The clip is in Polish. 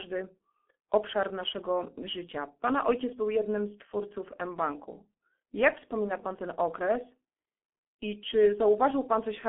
każdy obszar naszego życia. Pana ojciec był jednym z twórców M-Banku. Jak wspomina Pan ten okres i czy zauważył Pan coś